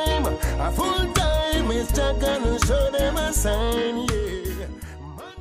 a full time is just gonna show them a sign. Yeah,